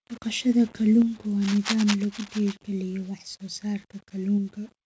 Dhaqashada kalluunka waa nidaam lagu dhiirigaliyo wax soo saarka kalluunka.